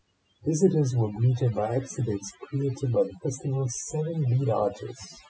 visitors were greeted by exhibits created by the festival's seven lead artists